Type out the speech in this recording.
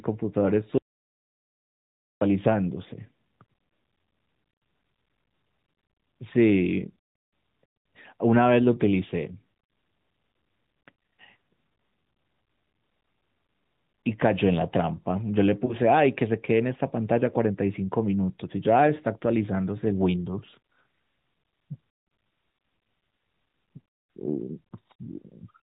computador estuviera actualizándose. Sí, una vez lo utilicé y cayó en la trampa. Yo le puse, ay, que se quede en esta pantalla 45 minutos. Y yo, ah, está actualizándose Windows. Mm,